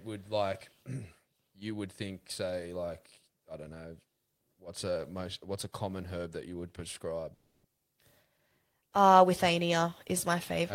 would like you would think, say, like I don't know, What's a most? What's a common herb that you would prescribe? Uh, withania is my favorite.